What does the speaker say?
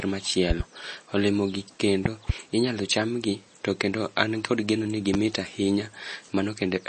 machielo. Olemo gi kendo inyalo cham gi, to kendo an kod geno ni gimit ahinya, mano kendo